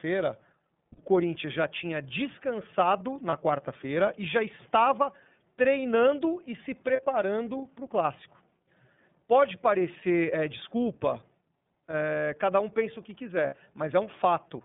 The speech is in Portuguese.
quinta-feira, o Corinthians já tinha descansado na quarta-feira e já estava treinando e se preparando para o clássico. Pode parecer é, desculpa, é, cada um pensa o que quiser, mas é um fato.